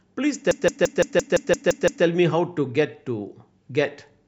please tell me how to get to get